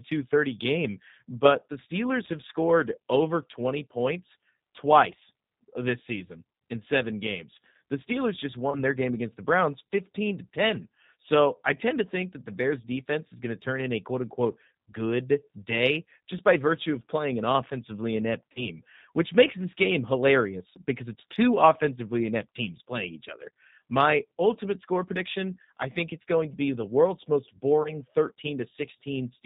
32 30 game, but the Steelers have scored over 20 points twice this season in seven games. The Steelers just won their game against the Browns 15 to 10. So I tend to think that the Bears defense is going to turn in a quote unquote good day just by virtue of playing an offensively inept team, which makes this game hilarious because it's two offensively inept teams playing each other. My ultimate score prediction, I think it's going to be the world's most boring 13 to 16